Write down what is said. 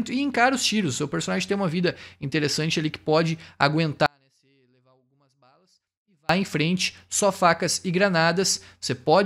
e encara os tiros. seu personagem tem uma vida interessante ali que pode aguentar, vai em frente, só facas e granadas. Você pode